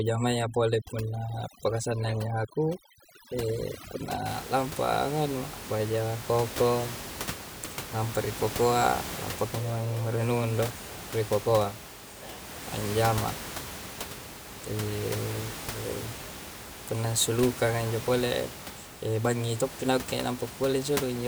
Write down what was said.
kujamayya pole punna appakasannangi nyahaku, punna lampaa nganu a'baja koko. Lampa ri kokoa, lampa kunjo mange merenung do, ri kokoa. Anjama. punna ansulukanga njo pole, e bangngi toppi nakke nampa kukulle ansulu.